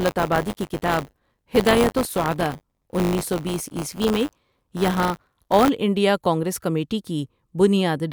دولت آبادی کی کتاب ہدایت السعداء انیس سو بیس عیسوی میں یہاں آل انڈیا کانگریس کمیٹی کی بنیاد